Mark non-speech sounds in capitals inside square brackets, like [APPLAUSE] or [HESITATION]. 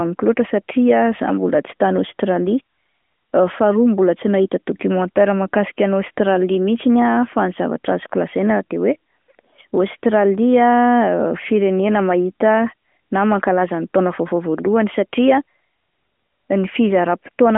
amiko loatra satria zah mbola tsy tany Aostralia, [HESITATION] faharoa mbola tsy nahita documentaire mahakasika an'i Aostralia mihintsy aho ah, fa ny zavatra azoko lazaina de hoe Aostralia [HESITATION] firenena mahita na mankalaza ny taona vaovao voalohany satrià ny fizaram-potoana